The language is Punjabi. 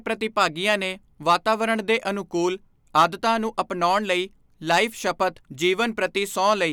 ਪ੍ਰਤੀਭਾਗੀਆਂ ਨੇ ਵਾਤਾਵਰਣ ਦੇ ਅਨੁਕੂਲ ਆਦਤਾਂ ਨੂੰ ਅਪਣਾਉਣ ਲਈ ਲਾਈਫ ਸ਼ਪਥ ਜੀਵਨ ਪ੍ਰਤੀ ਸਹੁੰ ਲਈ।